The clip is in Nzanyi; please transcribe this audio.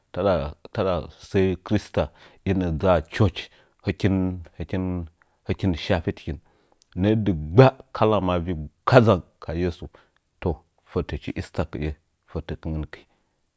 tada tada sai christa innə'ə dzaa church hɨkin hɨkin hɨkin shifi tɨkin mə'ə degba kala maa vi kedzang ka yeso to fətəchi esther kɨye fətəkɨngən ki